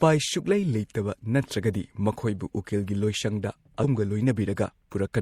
ꯎꯄꯥꯏ ꯁꯨꯛꯂꯩ ꯂꯩꯇꯕ ꯅꯠꯇ꯭ꯔꯒꯗꯤ ꯃꯈꯣꯏꯕꯨ ꯎꯀꯤꯜꯒꯤ ꯂꯣꯢꯁꯪꯗ ꯑꯗꯣꯝꯒ ꯂꯣꯏꯅꯕꯤꯔꯒ ꯄꯨꯔꯛꯀꯅꯨ꯫